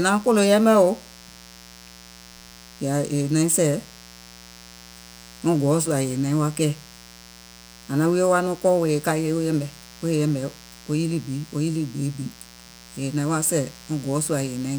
kòlò yɛɛmɛ òo. È naiŋ sɛ̀ɛ̀ wɔŋ gɔɔ̀ sùà è naiŋ wa kɛɛ̀. Àŋ naŋ wio wa nɔŋ kɔɔ̀ wèè euŋ yɛmɛ̀, wo yilì bi, wo yilì gbee bi, yèè è naiŋ wa sɛ̀ɛ̀ wɔŋ gɔɔ̀ sùà yèè è naiŋ